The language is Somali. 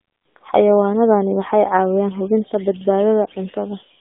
Xayawaanadani waxay caawiyaan hubinta badbaadada cuntada.